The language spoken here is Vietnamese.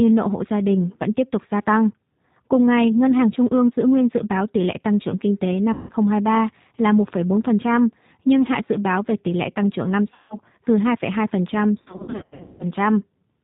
như nợ hộ gia đình vẫn tiếp tục gia tăng. Cùng ngày, Ngân hàng Trung ương giữ nguyên dự báo tỷ lệ tăng trưởng kinh tế năm 2023 là 1,4%, nhưng hạ dự báo về tỷ lệ tăng trưởng năm sau từ 2,2% xuống 2,1%.